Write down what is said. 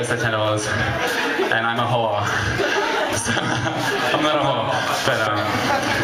for ten dollars. And I'm a whore. So, I'm not a whore. But um,